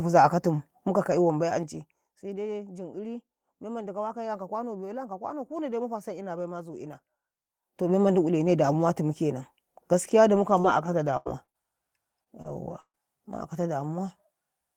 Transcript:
fuzau a akatumu muka kakiwanbai ancai sai da kanadi memmandi ka wakaye ank menma carya belu anka kunnu mu dayan inabai mazu inui memmandi ilene bonaitumu kenan jire dumu kah ma akata bone ma akata bone.